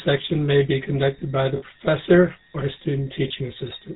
sections may be conducted by the professor or a student teaching assistant.